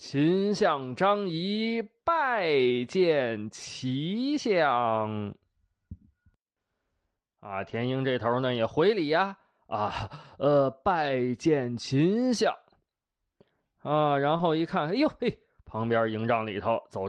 秦相张仪拜见齐相。”啊，田英这头呢也回礼呀，啊，呃，拜见秦相。啊，然后一看，哎呦嘿，旁边营帐里头走